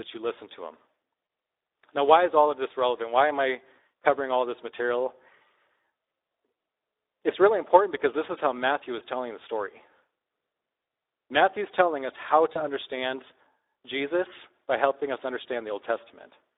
that you listen to him. Now, why is all of this relevant? Why am I covering all this material? It's really important because this is how Matthew is telling the story. Matthew's telling us how to understand Jesus by helping us understand the Old Testament.